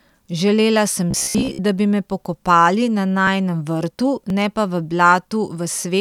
Želela sem si, da bi me pokopali na najinem vrtu, ne pa v blatu v